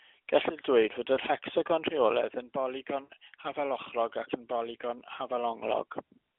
Gellir dweud fod yr hecsagon rheolaidd yn bolygon hafalochrog ac yn bolygon hafalonglog.